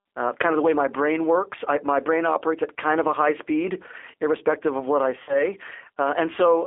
uh, kind of the way my brain works. I, my brain operates at kind of a high speed, irrespective of what I say, uh, and